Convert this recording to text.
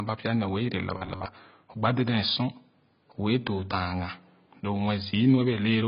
ba pya nee o wɛɛ yere labalaba o gba deden sor o wɛɛ le lo